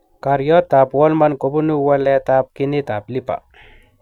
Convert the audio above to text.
Koriotoab Wolman kobunu waletab ginitab LIPA.